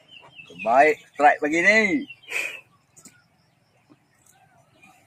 Terbaik strike pagi ni.